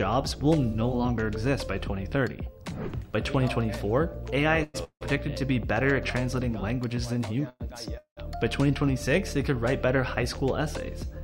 jobs will no longer exist by 2030. By 2024, AI is predicted to be better at translating languages than humans. By 2026, they could write better high school essays.